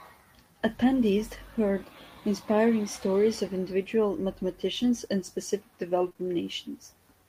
Attendees heard inspiring stories of individual mathematicians and specific developing nations.